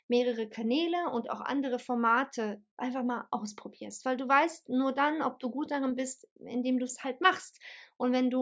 mehrere Kanäle und auch andere Formate einfach mal ausprobierst, weil du weißt nur dann, ob du gut darin bist, indem du es halt machst. Und wenn